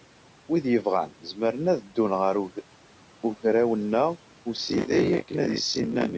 Wid yebɣan, zemren ad d-ddun ɣer ugraw-nneɣ n usideg akken ad issinen amek.